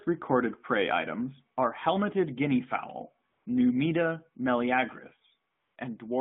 recorded prey items are helmeted guineafowl "Numida meleagris" and dwarf